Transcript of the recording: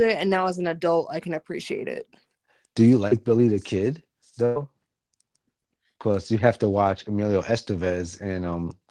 it. And now as an adult I can appreciate it. Do you like Billy the Kid though? Of course, you have to watch Emilio Estevez and um